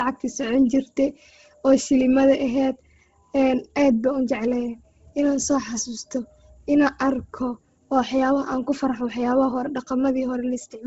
lacagtii Socon jirtee oo shilimada ehed en aad ban ujeclehe inan soo xasuusta, inan arko ,waa waxabaha anku farxo waxyabaha dhaqamaadi hore la isticmaali